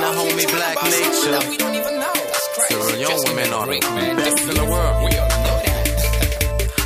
the homie Black Nature. The young women are the best in the world.